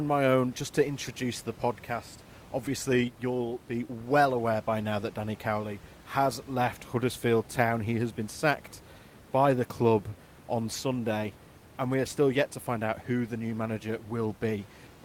my own just to introduce the podcast. Obviously, you'll be well aware by now that Danny Cowley has left Huddersfield Town. He has been sacked by the club on Sunday, and we are still yet to find out who the new manager will be.